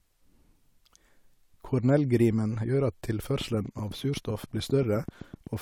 Cornell-grimen gjør at tilførselen av surstoff blir større og